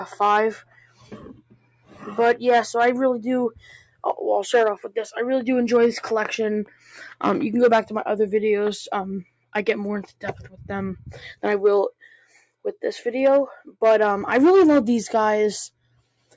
have five. But yeah, so I really do, oh, well, I'll start off with this. I really do enjoy this collection. Um, you can go back to my other videos. Um, I get more into depth with them than I will with this video. But um, I really love these guys.